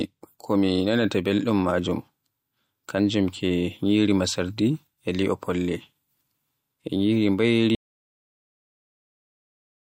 ko mi nanaata belɗum maajun kanjum ke ñyiri masardi e li'o folle, e ñyiri mbayeri